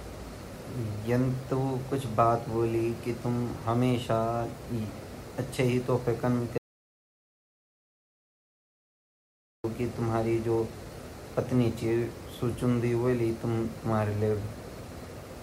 मैं मतलब की हमेशा अच्छा-अच्छा तोफा भेजूं अच्छा तोफा मतलब भी मेरा माँ बाप छिन ता उ अच्छा छिन उंगी मेते अछि शिक्षा दिनी अर मेते अछि जगह पर रख्यू ता मिन वखि बाटिन सीखी मेरा अंदर या भवना एगी की मैं भी हमेशा अच्छू -अच्छू कनु अर अपरा अगल-बगल